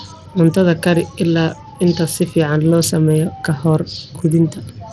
Cuntada kari ilaa inta si fiican loo sameeyo ka hor quudinta.